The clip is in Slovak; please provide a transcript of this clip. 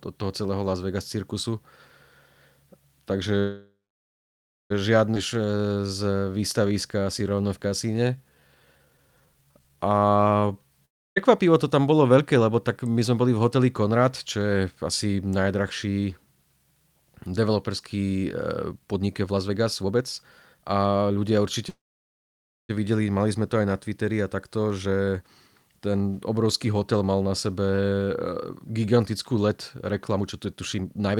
od toho celého Las Vegas cirkusu. Takže žiadne, e, z výstaviska asi rovno v kasíne. A, prekvapivo to tam bolo veľké, lebo tak my sme boli v hoteli Konrad, čo je asi najdrahší developerský e, podnik v Las Vegas vôbec a ľudia určite videli, mali sme to aj na Twitteri a takto, že ten obrovský hotel mal na sebe e, gigantickú LED reklamu, čo tu je tuším najväčšia